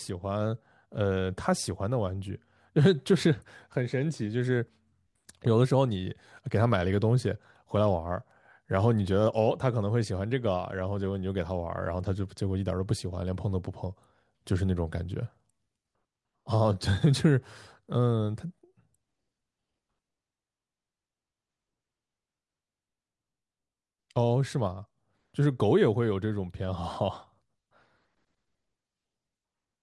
喜欢，呃，它喜欢的玩具，就是很神奇，就是有的时候你给它买了一个东西回来玩儿，然后你觉得哦，它可能会喜欢这个啊，然后结果你就给它玩儿，然后它就结果一点儿都不喜欢，连碰都不碰，就是那种感觉。哦，对，就是，嗯，它，哦，是吗？就是狗也会有这种偏好，